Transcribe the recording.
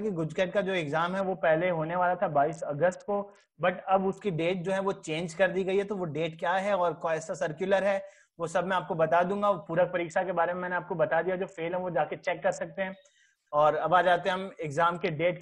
कि गुजकैट का जो एग्जाम है वो पहले होने वाला था 22 अगस्त को बट अब उसकी डेट जो है वो चेंज कर दी गई है तो वो डेट क्या है और कैसा सर्कुलर है वो सब मैं आपको बता दूंगा पूरक परीक्षा के बारे में मैंने आपको बता दिया जो फेल है वो जाके चेक कर सकते हैं और अब आ जाते हैं हम एग्जाम के डेट